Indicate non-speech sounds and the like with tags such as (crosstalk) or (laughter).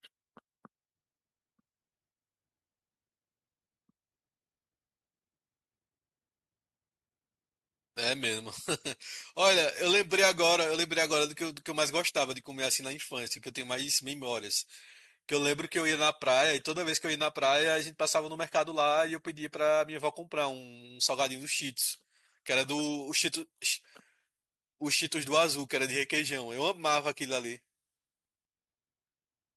é mesmo. (laughs) Olha, eu lembrei agora, eu lembrei agora do que eu, do que eu mais gostava de comer assim na infância, que eu tenho mais memórias. Que eu lembro que eu ia na praia e toda vez que eu ia na praia, a gente passava no mercado lá e eu pedia pra minha avó comprar um, um salgadinho do Cheetos, que era do o Cheetos, o Cheetos do Azul, que era de requeijão. Eu amava aquilo ali.